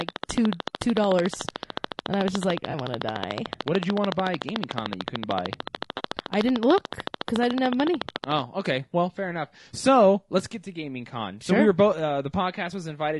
like two two dollars, and I was just like, I want to die. What did you want to buy at Gaming Con that you couldn't buy? I didn't look because I didn't have money. Oh, okay. Well, fair enough. So let's get to Gaming Con. So we were both. Uh, the podcast was invited